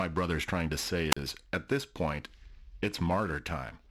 my brother's trying to say is, at this point, it's martyr time.